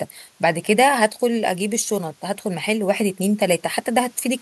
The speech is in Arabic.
بعد كده هدخل اجيب الشنط هدخل محل واحد اتنين تلاته حتى ده هتفيدك